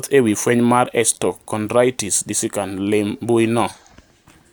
e wi fueny mar osteochondritis dissecans lim mbui no